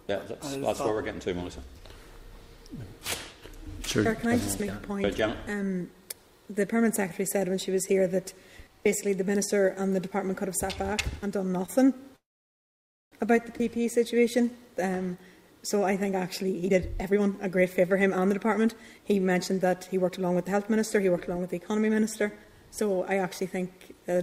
Yeah, that's, that's what we're getting to, Maolíosa. Sure. Chair, can I just make a point? Um, the permanent secretary said when she was here that basically the minister and the department could have sat back and done nothing about the PP situation. Um, so I think actually he did everyone a great favour, him and the department, he mentioned that he worked along with the health minister, he worked along with the economy minister. So I actually think the